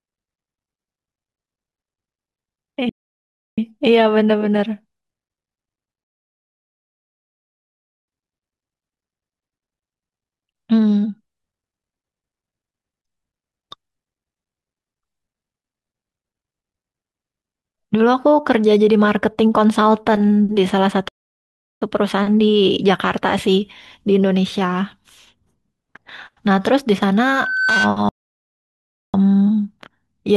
Eh, Iya, bener-bener. Hmm. Dulu aku kerja jadi marketing consultant di salah satu perusahaan di Jakarta sih, di Indonesia. Nah, terus di sana em, ya